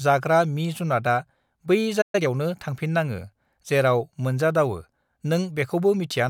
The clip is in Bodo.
जाग्रा मि जुनातआ बै जायगायावनो थांफिननाङो जेराव मोनजा दाववो नों बेखौबो मिथिया